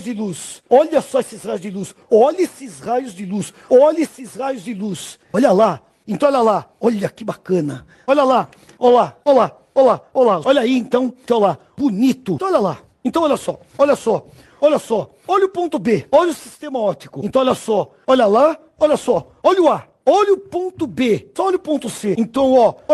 de luz. Olha só esses raios de luz. Olha esses raios de luz. Olha esses raios de luz. Olha lá. Então, olha lá. Olha que bacana. Olha lá. Olha lá. Olha lá. Olha Olha aí, então. Então, olha lá. Bonito. Então, olha lá. Então, olha só. Olha só. Olha só, olha o ponto B, olha o sistema óptico. Então olha só, olha lá, olha só, olha o A, olha o ponto B, só olha o ponto C. Então, ó,